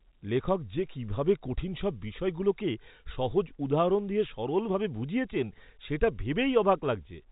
লেখক যে কিভাবে কঠিন সব বিষয়গুলোকে সহজ উদাহরণ দিয়ে সরলভাবে বুঝিয়েছেন, সেটা ভেবেই অবাক লাগছে!